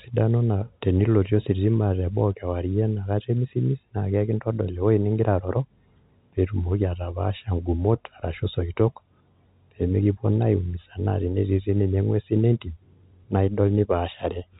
esidano ena tenilotie ositima te boo kewarie enakata emisimis naa enkindodol ewueji nigira aroro pee itumoki atapaasha igumot arashu isoitok peyie mekipoo na eimusaa naa tenetii ninye inguesi entim naidol nipaashare